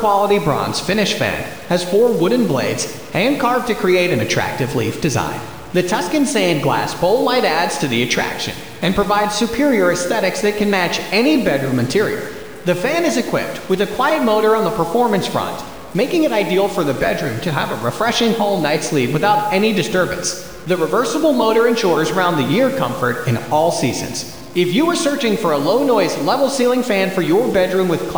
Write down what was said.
quality bronze finish fan has four wooden blades hand-carved to create an attractive leaf design. The Tuscan sand glass pole light adds to the attraction and provides superior aesthetics that can match any bedroom interior. The fan is equipped with a quiet motor on the performance front making it ideal for the bedroom to have a refreshing whole night's sleep without any disturbance. The reversible motor ensures round-the-year comfort in all seasons. If you are searching for a low-noise, level-ceiling fan for your bedroom with